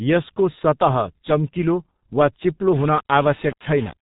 यसको सतह चम्किलो वा चिप्लो हुन आवश्यक छैन।